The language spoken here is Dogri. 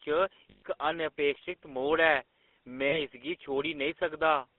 च इक अनअपेक्षत मोड़ ऐ। में इसगी छोड़ी नेईं सकदा!